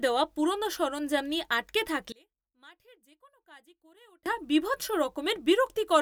দেওয়া পুরনো সরঞ্জাম নিয়ে আটকে থাকলে মাঠের যে কোনও কাজই করে ওঠা বীভৎস রকমের বিরক্তিকর